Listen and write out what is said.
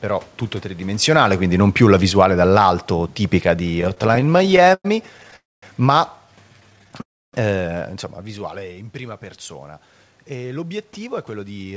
però tutto tridimensionale, quindi non più la visuale dall'alto tipica di Hotline Miami, ma eh, insomma visuale in prima persona. E l'obiettivo è quello di